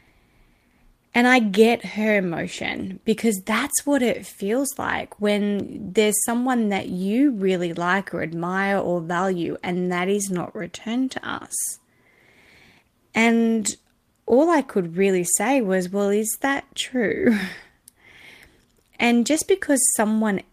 And I get her emotion because that's what it feels like when there's someone that you really like or admire or value, and that is not returned to us. And all I could really say was, well, is that true? And just because someone